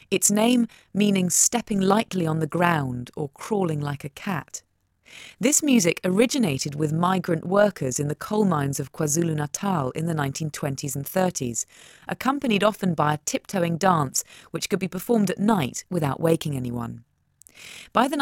its name meaning stepping lightly on the ground or crawling like a cat. This music originated with migrant workers in the coal mines of KwaZulu Natal in the 1920s and 30s, accompanied often by a tiptoeing dance which could be performed at night without waking anyone. By the